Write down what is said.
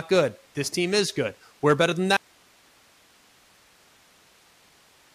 good. This team is good. We're better than that